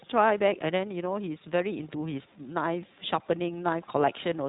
try back and then you know he's very into his knife sharpening knife collection